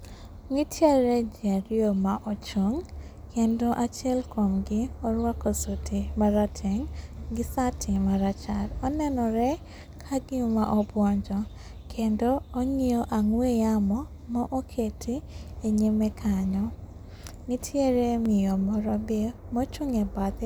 Nitiere jii ariyo maochung', kendo achiel kuomgi oruako suti marateng' gi sati marachar, onenore kagima obuonjo, kendo ong'iyo ang'we yamo maoketi e nyime kanyo. Ntiere miyo moro be mochung' e badhe